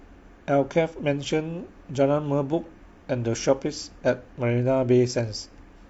Alkaff Mansion Jalan Merbok and The Shoppes At Marina Bay Sands